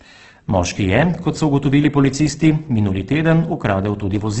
Moški je, kot so ugotovili policisti, minuli teden ukradel tudi